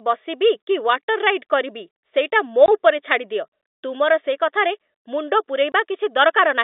ବସିବି କି water ride କରିବି ସେଇଟା ମୋ' ଉପରେ ଛାଡ଼ିଦିଅ, ତୁମର ସେ କଥାରେ ମୁଣ୍ଡ ପୂରେଇବା କିଛି ଦରକାର